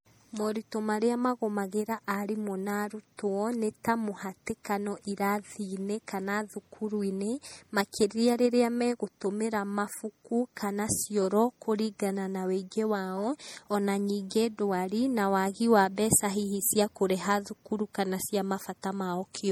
Moritũ marĩa magũmagĩra arimũ na arutwo nĩ ta mũhatĩkano irathinĩ kana thukuruinĩ, makĩria rĩrĩa megũtũmĩra mabuku kana cioro kũringana na ũingi wao o na ningĩ ndwari na waagi wa mbeca hihi cia kũrĩha thukuru kana cia mabata mao